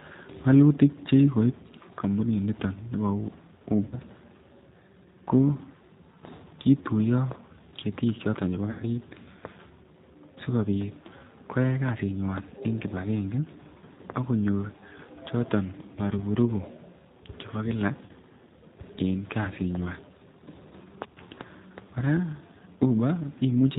wolutik Che kikoib kompuninito bo Uber ko kituiyo ketik choton chebo karit asikobit koyai kasinywan en kibagenge asikobit konyor choton marupupu chebo kila en kasinywan kora Uber ko Imuch